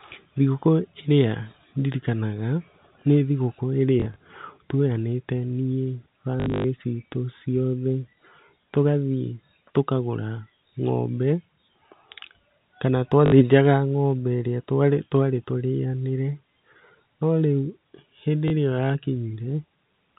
Thigũkũ ĩrĩa ndirikanaga nĩ thigũkũ ĩrĩa tũoyanĩte niĩ, bamĩrĩ citũ ciothe, tũgathiĩ tũkagũra ng'ombe, kana twathĩnjaga ng'ombe ĩrĩa twarĩ tũrĩanĩre, no rĩu hĩndĩ ĩrĩa ĩyo yakinyire,